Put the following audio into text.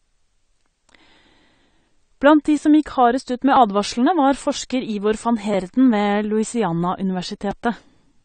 Blant de som gikk hardest ut med advarslene var forsker Ivor van Heerden ved Louisiana-universitetet.